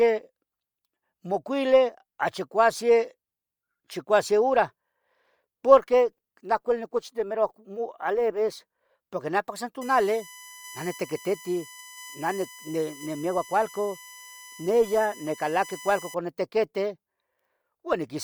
macuile a chicuasen, chicuasen hora porque neh acmo uili nicochi temeroua alivis porque nepa ocse tonali nitequeteteu, nah nimeua cualcon, niya nicalaqui cualcan ca nitiquiti uan noyiuqui